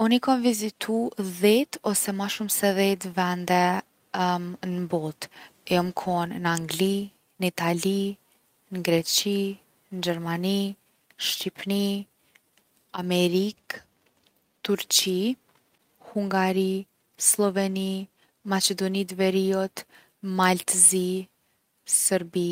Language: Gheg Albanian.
Unë i kom vizitu 10 ose ma shumë se 10 vende n’botë. Jom kon n’Angli, Itali, Greqi, Gjermani, Shqipni, Amerikë, Turqi, Hungari, Slloveni, Maqedoni tëVeriut, Mal të Zi, Serbi,